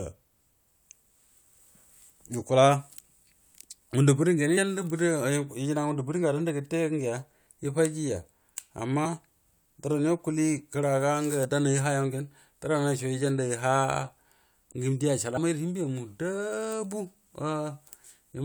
ya kula ngundu bada ngen ijina ngundu bədə ugadardə gəte nga ifajija amma dəran yo kull kəraga dan ayi nayo ngenə dəranasho ijandə aii ma ngə di ashola imai mamu daba